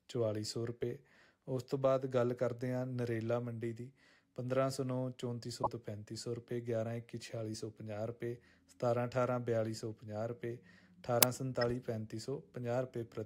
4400 ਰੁਪਏ ਉਸ ਤੋਂ ਬਾਅਦ ਗੱਲ ਕਰਦੇ ਆਂ ਨਰੇਲਾ ਮੰਡੀ ਦੀ 1509 3400 ਤੋਂ 3500 ਰੁਪਏ 1121 4650 ਰੁਪਏ 1718 4250 ਰੁਪਏ 1847 3550 ਰੁਪਏ